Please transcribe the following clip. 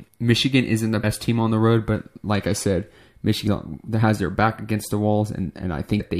Michigan isn't the best team on the road, but like I said, Michigan's on, has their back against the walls, and, and I think that they